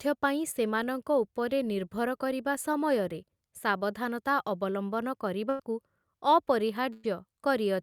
ପାଇଁ ସେମାନଙ୍କ ଉପରେ ନିର୍ଭର କରିବା ସମୟରେ ସାବଧାନତା ଅବଲମ୍ବନ କରିବାକୁ ଅପରିହାର୍ଯ୍ୟ କରିଅଛି